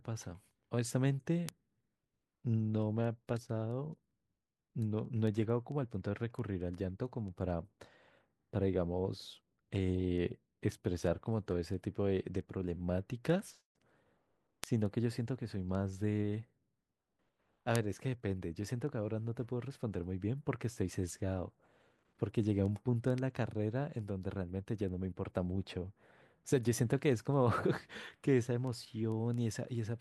pasa. Honestamente, no me ha pasado, no, no he llegado como al punto de recurrir al llanto como para, para digamos, eh, expresar como todo ese tipo de, de problemáticas, sino que yo siento que soy más de... A ver, es que depende. Yo siento que ahora no te puedo responder muy bien porque estoy sesgado. porque llegué a un punto en la carrera en donde realmente ya no me importa mucho. O sea, yo siento que es como que esa emoción y esa, y esa